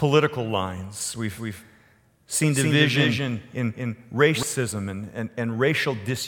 political lines. We've seen division in racism and, and, and racial